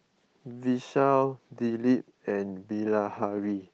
Vishal Dilip and Bilahari